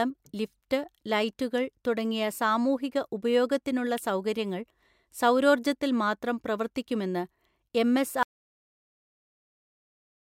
lift, ലൈറ്റുകൾ തുടങ്ങിയ സാമൂഹിക ഉപയോഗത്തിനുള്ള സൗകര്യങ്ങൾ സൗരോർജ്ജത്തിൽ മാത്രം പ്രവർത്തിക്കുമെന്ന് എം.എസ്.ആർ